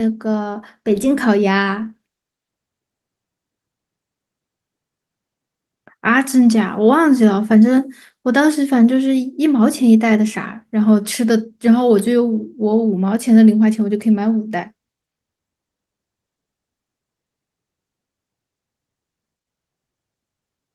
个北京烤鸭啊，真假我忘记了，反正我当时反正就是一毛钱一袋的啥，然后吃的，然后我就有五我五毛钱的零花钱，我就可以买五袋。